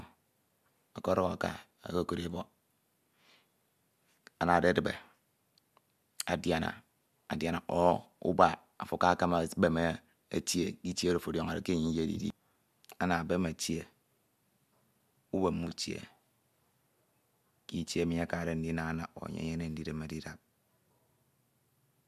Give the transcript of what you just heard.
ọkọduk aka, ofo o. o. ud ebọk ana ededibe, adiana, adiana ọ ubak ato akakama ekpeme k'itie oro afo ọdiọñọde ke enye iyedi idi, ana emem etie k'itie emi akade ndinana ọ enye enyemde ndidi idap,